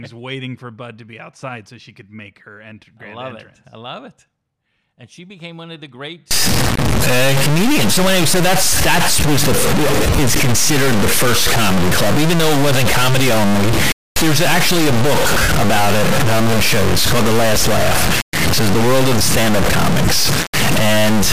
waiting for Budd to be outside so she could make her enter- grand I love entrance. It. I love it. And she became one of the great uh, comedians. So anyway, so that's that's was the is considered the first comedy club, even though it wasn't comedy only. There's actually a book about it that I'm going to show you. It's called The Last Laugh. This is the world of the stand-up comics, and